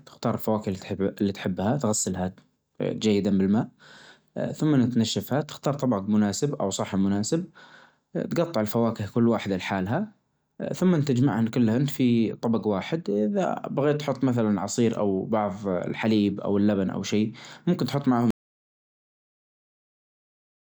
الكتب مثلا الدينية أالكتب التعليمية الكتب السياسية كتب الفقه كتب ال كذا تصنف الكتب تچمعهم كل مچموعة مع التصنيف حجها، يعنى الكتب الدينية في رف، كتب ال-التعليمية في رف كتب الروايات في رف، ثم لتبدأ تنظمهم حسب كثرة قراءتك،